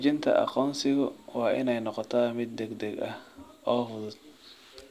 aqoonsigu waa inay noqotaa mid degdeg ah oo fudud.